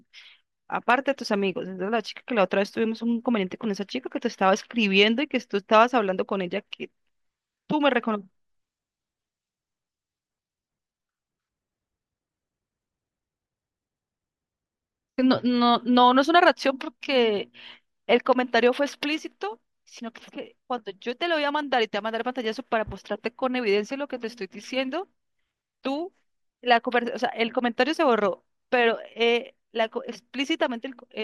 aparte de tus amigos, es de la chica que la otra vez tuvimos un inconveniente con esa chica que te estaba escribiendo y que tú estabas hablando con ella, que tú me reconoces. No, no, no, no es una reacción porque el comentario fue explícito, sino que, es que cuando yo te lo voy a mandar y te voy a mandar el pantallazo para mostrarte con evidencia lo que te estoy diciendo, tú, la conversa- o sea, el comentario se borró, pero eh, la, co- explícitamente el, co- el,